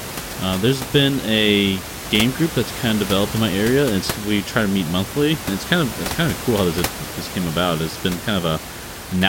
Uh, there's been a game group that's kind of developed in my area, and we try to meet monthly, and it's kind of it's kind of cool how this this came about. It's been kind of a, a